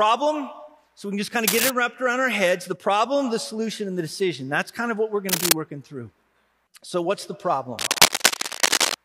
problem so we can just kind of get it wrapped around our heads the problem, the solution, and the decision. That's kind of what we're going to be working through. So, what's the problem?